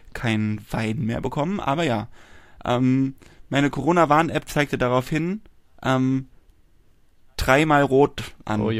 keinen Wein mehr bekommen. Aber ja, ähm, meine Corona-Warn-App zeigte darauf hin, ähm, dreimal rot an.